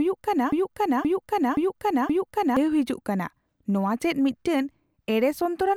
ᱦᱩᱭᱩᱜ ᱠᱟᱱᱟ ᱰᱷᱮᱣ ᱦᱤᱡᱩᱜ ᱠᱟᱱᱟ ᱾ ᱱᱚᱣᱟ ᱫᱚ ᱪᱮᱫ ᱢᱤᱫᱴᱟᱝ ᱮᱲᱮ ᱥᱚᱱᱛᱚᱨᱟᱱᱟᱜ